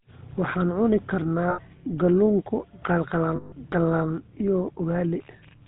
Waxaan cuni karnaa kalluunka qallalan iyo ugalii.